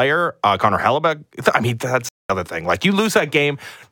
player, uh, Connor Hellebuyck. I mean, that's other thing. Like you lose that game, no